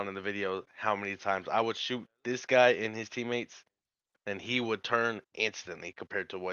in the video how many times I would shoot this guy and his teammates, and he would turn instantly compared to what